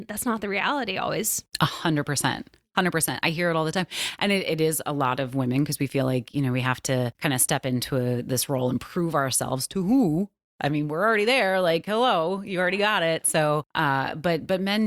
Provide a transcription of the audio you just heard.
that's not the reality always. A hundred percent. 100%. I hear it all the time. And it, it is a lot of women because we feel like, you know, we have to kind of step into a, this role and prove ourselves to who. I mean, we're already there. Like, hello, you already got it. So, uh, but, but men